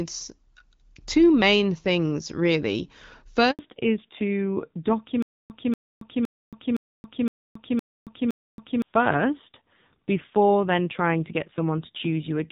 two main things, really. First is to document first before then trying to get someone to choose you